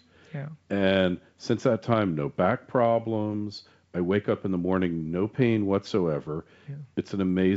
Yeah. And since that time, no back problems. I wake up in the morning, no pain whatsoever. Yeah. It's an